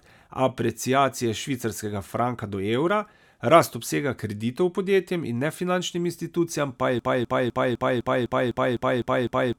apreciacije švicarskega franka do evra, rast obsega kreditov podjetjem in nefinančnim institucijam pa je